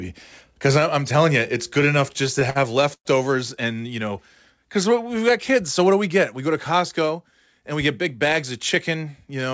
be, because I'm telling you, it's good enough just to have leftovers and you know, because we've got kids. So what do we get? We go to Costco and we get big bags of chicken, you